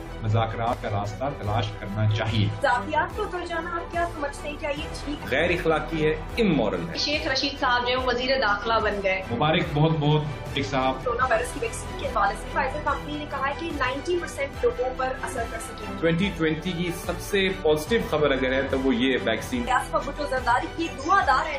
मजाकरात का रास्ता तलाश करना चाहिए जाफियात को उतर जाना आप क्या समझते हैं क्या ये ठीक गैर इखलाकी है इमोरल है शेख रशीद साहब जो वजीर दाखिला बन गए मुबारक बहुत बहुत शेख साहब कोरोना वायरस की वैक्सीन के हवाले से फाइजर कंपनी ने कहा है कि 90 परसेंट लोगों पर असर कर सकेगी 2020 की सबसे पॉजिटिव खबर अगर है तो वो ये वैक्सीन भुट्टो जरदारी की धुआंधार